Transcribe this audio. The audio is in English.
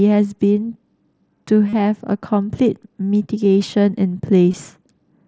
has been to have a complete mitigation in place